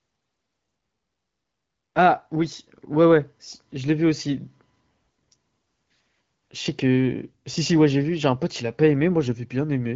Ah, oui, ouais, ouais, si, je l'ai vu aussi. Je sais que. Si, si, ouais, j'ai vu, j'ai un pote, il a pas aimé, moi j'avais bien aimé.